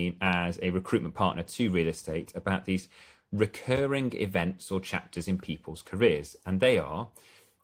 as a recruitment partner to real estate about these recurring events or chapters in people's careers. And they are